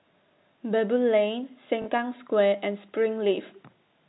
Baboo Lane Sengkang Square and Springleaf